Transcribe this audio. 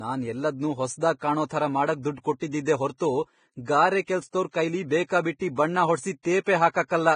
ನಾನ್ ಎಲ್ಲದ್ನೂ ಹೊಸ್ದಾಗ್ ಕಾಣೋ ಥರ ಮಾಡಕ್ ದುಡ್ಡ್ ಕೊಟ್ಟಿದ್ದಿದ್ದೇ ಹೊರ್ತು ಗಾರೆ ಕೆಲ್ಸ್ದೋರ್ ಕೈಲಿ ಬೇಕಾಬಿಟ್ಟಿ ಬಣ್ಣ ಹೊಡ್ಸಿ ತೇಪೆ ಹಾಕಕ್ಕಲ್ಲ.